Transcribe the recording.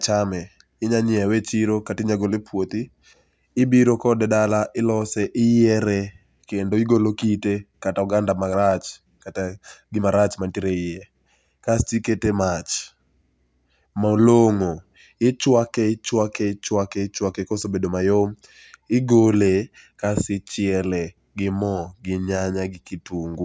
inyachame. Inyanyiewe echiro, kata inyagole e puothi ibiro kode dala, ilose iyiere, kendo igolo kite kata oganda marach kata gi marach manitiere e iye. Kas tikete mach malong'o ichwake ichwake ichwake ichwake kosebedo mayom igole kas ichiele gi mo gi nyanya gi kitungu